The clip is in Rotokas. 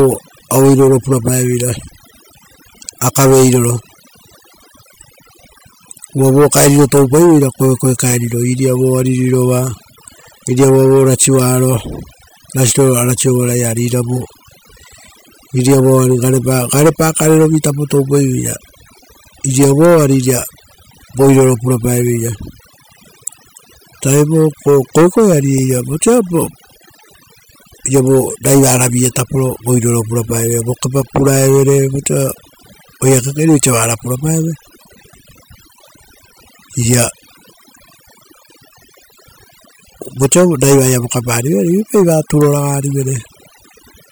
vo aue iriro para pae veira akave iroro. Uva vo kaeri kaen ora vu rutu va tou pai veira aue koekoe kare, iriavua oari rirova, iriava vo rosiuaro rasito va ro sovara ia, ari, ari iriavua oari gareva, garepa kare rovi tapo toupai veira. Iriavua oaria iria vo iroroo purapae veira. Taraipau koekoe ari eira, vosa viapau raiva ara via taporo voi roro pura veira, vokepa purae vere, vosa oira kekeri osa vara purapaeve, iria, vosa raiva ia vokapa rivere uruipa ra vaa turo raga rivere.